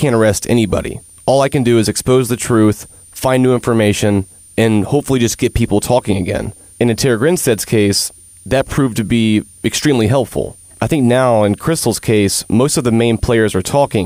can't arrest anybody. All I can do is expose the truth, find new information, and hopefully just get people talking again. And in Tara Grinstead's case, that proved to be extremely helpful. I think now, in Kristal's case, most of the main players are talking,